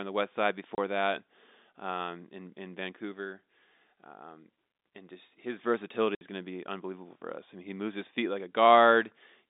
on the west side before that um, in, in Vancouver. Um, and just his versatility is going to be unbelievable for us. I mean, he moves his feet like a guard.